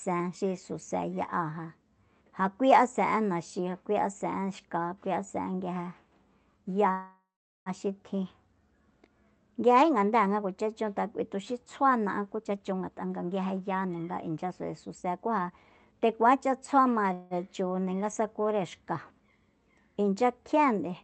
asen xi suse ya'a ja kui asen'e naxi ja kui asen'e xka ja kui asen'e nguije ya xi tjin nguijejí ngande kuachachun tanga k'ui tuxi tsjuana'an kucha chun ngat'a nga nguije yande inchya susesuse ku ja nde kuacha tsjua mare chunde nga sakure xka inchya kjiénde